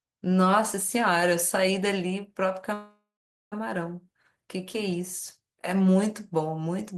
Nossa senhora, eu saí dali próprio camarão. Que que é isso? É muito bom, muito